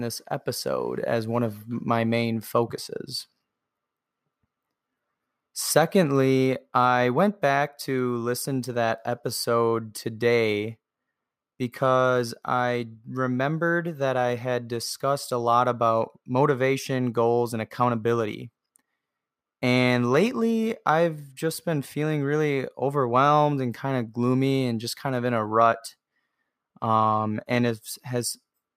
this episode, as one of my main focuses. Secondly, I went back to listen to that episode today because I remembered that I had discussed a lot about motivation, goals, and accountability. And lately, I've just been feeling really overwhelmed and kind of gloomy and just kind of in a rut um, and has, has